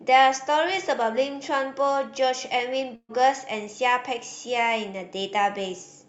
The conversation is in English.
there are stories about Lim Chuan Poh George Edwin Bogaars and Seah Peck Seah in the database